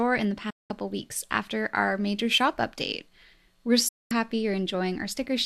in the past couple weeks after our major shop update. We're so happy you're enjoying our sticker